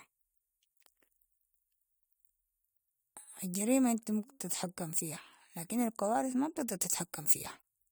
الجريمة انت ممكن تتحكم فيها، لكن الكوارث ما بتقدر تتحكم فيها.